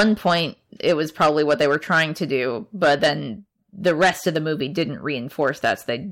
one point, it was probably what they were trying to do, but then the rest of the movie didn't reinforce that, so they